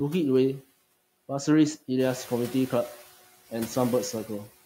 Bukit Way Pasir Ris Elias Community Club and Sunbird Circle